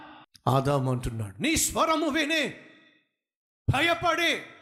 ఆదాము అంటున్నాడు నీ స్వరము విని భయపడి